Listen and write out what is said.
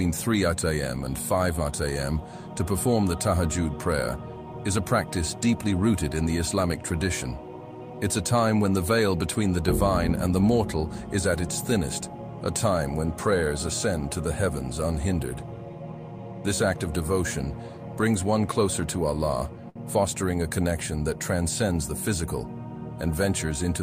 3 a.m. and 5 a.m. to perform the Tahajjud prayer is a practice deeply rooted in the Islamic tradition. It's a time when the veil between the divine and the mortal is at its thinnest, a time when prayers ascend to the heavens unhindered. This act of devotion brings one closer to Allah fostering a connection that transcends the physical and ventures into